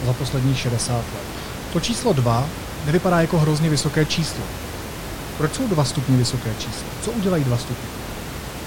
za posledních 60 let. To číslo 2 nevypadá jako hrozně vysoké číslo. Proč jsou 2 stupně vysoké číslo? Co udělají 2 stupně? Uh,